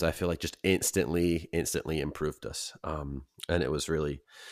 I feel like just instantly, instantly improved us. Um, and it was really,